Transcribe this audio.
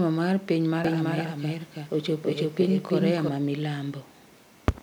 mar piny mar Amerika ochopo e piny mar Korea ma minambo